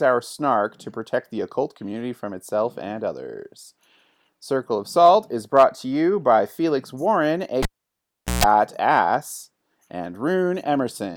our snark to protect the occult community from itself and others. Circle of Salt is brought to you by Felix Warren, Dot Ass, and Rune Emerson,